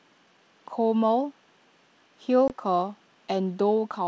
Chomel Hilker and Dough